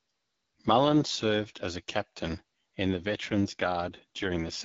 Mullin served as a captain in the Veterans Guard during the